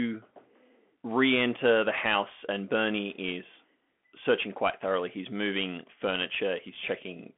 re-enter the house, and Bernie is searching quite thoroughly. He's moving furniture, he's checking